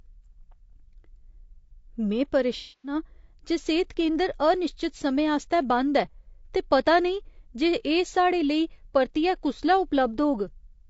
में परेशान आं जे सेह्त केंदर अनिश्चत समें आस्तै बंद ऐ ते पता नेईं जे एह् साढ़े लेई परतियै कुसलै उपलब्ध होग।